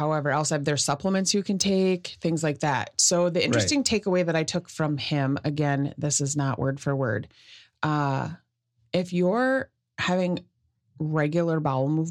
however else have their supplements you can take things like that so the interesting right. takeaway that i took from him again this is not word for word uh, if you're having regular bowel